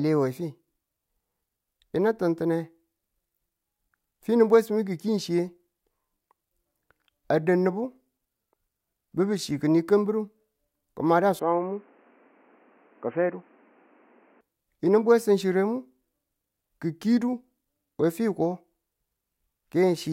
le we fi yinu ti̱ntine finu bwesimu ki̱ kin chiye a da nubu bi̱bu chi ki ni kambi̱ru ki̱ ma nagang we swangu ki̱fe du yinu bwesin chire nu ki̱ kidu we fiko ke chi